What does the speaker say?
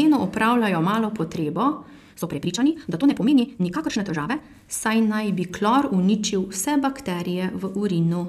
opravljajo malo potrebo, so prepričani, da to ne pomeni nikakršne težave, saj naj bi klor uničil vse bakterije v urinu.